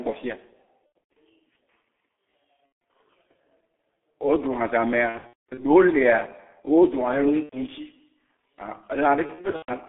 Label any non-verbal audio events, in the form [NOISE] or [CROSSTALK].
bgɔ fiya. O dro na zã mea, eɖewó lia, wó drona ɖe nuɖuɖu ŋutsi. [HESITATION] elã ɖe kpekpe lã,